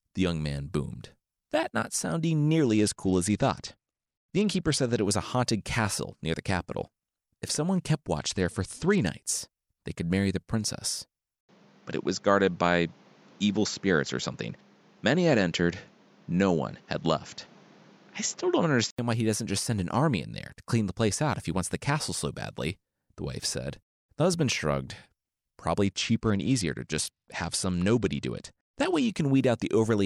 the young man boomed. That not sounding nearly as cool as he thought. The innkeeper said that it was a haunted castle near the capital. If someone kept watch there for three nights, they could marry the princess. But it was guarded by evil spirits or something. Many had entered, no one had left. I still don't understand why he doesn't just send an army in there to clean the place out if he wants the castle so badly, the wife said. The husband shrugged. Probably cheaper and easier to just have some nobody do it. That way you can weed out the overly